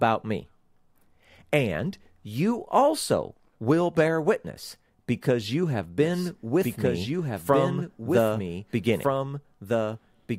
about me. And you also will bear witness because you have been with me from the beginning.